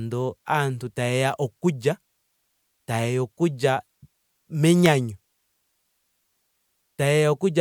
andola aantu tayeya okulya. tayeya okulya menyanyu. tayeya okulya